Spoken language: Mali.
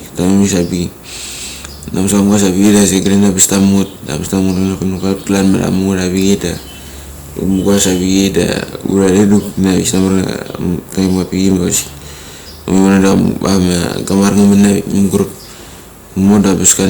taimings abichei. Hunamu sa amugas abi chei asik grin ambas tamunget, da ambas tamungeti pemat ka nok aut klan ma tamunget avichei da humugas avichei da hhultare manavik sada maria taimapik ma vasik humet imono da ama gamar ngamen avik mungurap. Humo da ambas klania